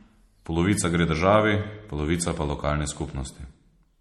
Polovica gre državi, polovica pa lokalni skupnosti.